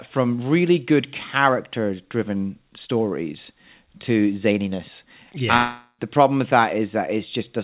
from really good character-driven stories to zaniness. Yeah. the problem with that is that it just